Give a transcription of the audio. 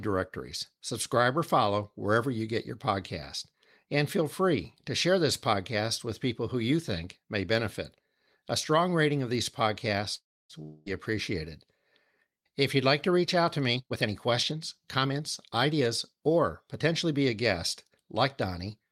directories. Subscribe or follow wherever you get your podcast. And feel free to share this podcast with people who you think may benefit. A strong rating of these podcasts would be appreciated. If you'd like to reach out to me with any questions, comments, ideas, or potentially be a guest, like Donnie,